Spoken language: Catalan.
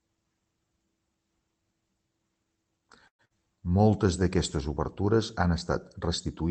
Moltes d'aquestes obertures han estat restituïdes